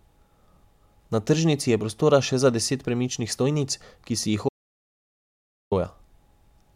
Na tržnici je prostora še za deset premičnih stojnic, ki si jih izposoja.